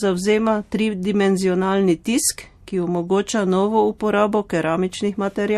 zavzema tridimenzionalni tisk, ki omogoča novo uporabo keramičnih materialov.